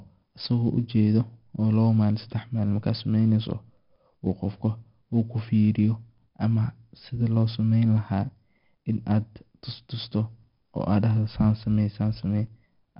asago u jeeda labo malin sadex malin marka aad sameyneyso oo qof qof uu ku fiiriyo ama sida loo sameen laha in aad tustusto oo aa dahdo san same san same